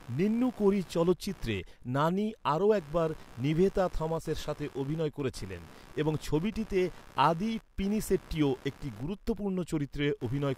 নিন্নু কোরি চলচ্চিত্রে নানি আরও একবার নিভেতা থমাসের সাথে অভিনয় করেছিলেন এবং ছবিটিতে আদি পিনিসেট্টিও একটি গুরুত্বপূর্ণ চরিত্রে অভিনয়